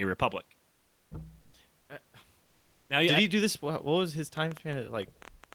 republic. Uh, now, did I, he do this? What, what was his time span? Like,